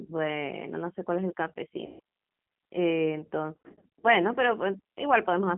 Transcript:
Bueno, no sé cuál es el campesino. Eh, entonces, bueno, pero pues, igual podemos